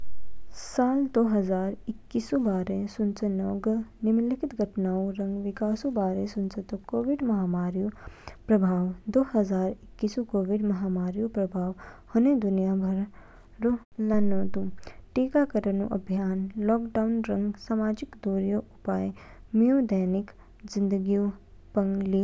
साल दो हजार इक्कीसऊ बारे सुचेनो समय, ग निम्नलिखित घटनाओंऊ रंग विकासोंऊ बारे सुचेतोक। कोविड महामारीऊ प्रभाव दो हजार इक्कीसऊ कोविड महामारीऊ प्रभाव हुना दुनिया भरु लानो दू। टीकाकरण अभियान, लॉकडाउन रंग सामाजिक दूरीऊ उपायों मीऊ दैनिक जिंदगीऊ पंग ली